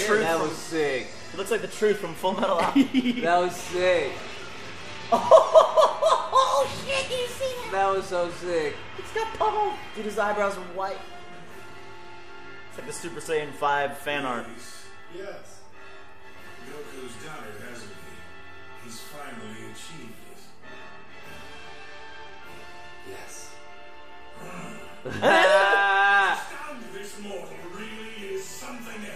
truth. That from, was sick. He looks like the truth from Full Metal Alchemist. that was sick. Oh shit! You see that? That was so sick. It's got pummeled. Dude, his eyebrows are white. It's like the Super Saiyan 5 fan art. Yes. Goku's daughter has he's finally achieved it. Yes. this mortal really is something